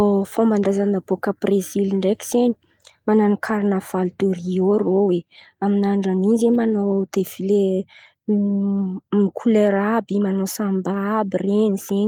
Fômban-drazan̈a bôkà Brezily ndraiky zen̈y man̈ano karnavaly deriô irô oe, amin'ny andran'in̈y zen̈y manao defile kolera àby in̈y manao sambaby reny zen̈y